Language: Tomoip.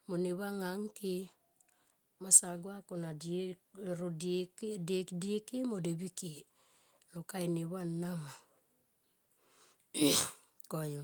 Mone va anga angke kumasa gua kone die ro diek die- dieke mo devi ke lo kain neva anama koyu